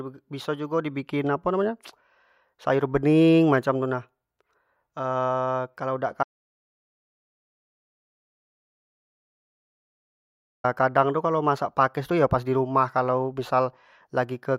biso-biso jugo di bikin apo namonyo sayur bening macam tu nah kalau dak kadang kalau masak pakis tu yo di rumah kalau misal lagi ke